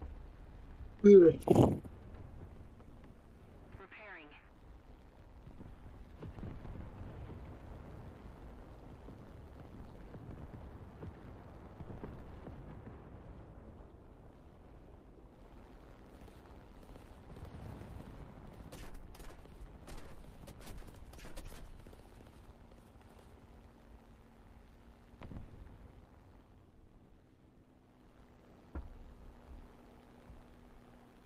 spirit.